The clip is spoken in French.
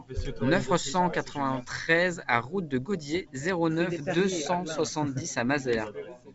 neuf cent quatre-vingt-treize A route de Gaudiès, zéro neuf, deux cent soixante-dix à Mazères